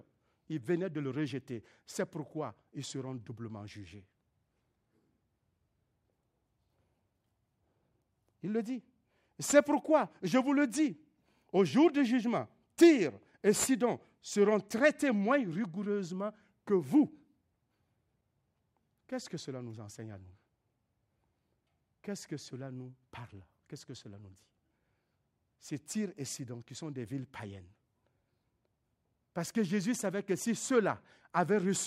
ils venaient de le rejeter. C'est pourquoi ils seront doublement jugés. Il le dit. C'est pourquoi, je vous le dis, au jour du jugement, Tyr et Sidon seront traités moins rigoureusement que vous. Qu'est-ce que cela nous enseigne à nous Qu'est-ce que cela nous parle Qu'est-ce que cela nous dit C'est Tyr et Sidon qui sont des villes païennes parce que Jésus savait que si ceux-là avaient reçu